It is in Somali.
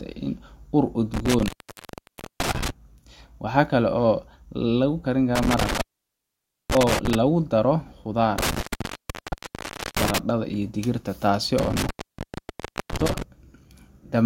ur udgoon Waxaa kaloo lagu kariyaa lagu daro khudaar baradhada, iyo digirta, taasoo